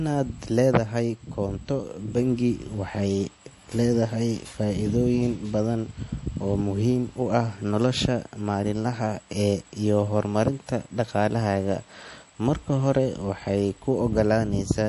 Inaad leedahay koonto bangi waxay leedahay faa’iidooyin badan oo muhiim u ah nolosha maalinlaha ah iyo horumarinta dhaqaalahaaga. Marka hore, waxay kuu oggolaanaysaa